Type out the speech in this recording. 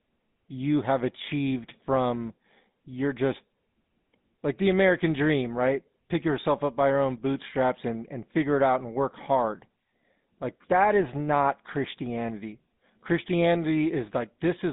you have achieved from you're just like the American dream, right? Pick yourself up by your own bootstraps and, and figure it out and work hard. Like that is not Christianity. Christianity is like, this is